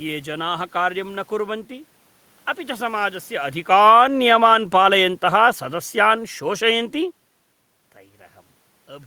ये जनाः कार्यं न कुर्वन्ति अपि च समाजस्य अधिकान् नियमान् पालयन्तः सदस्यान् शोषयन्ति, तैरहम्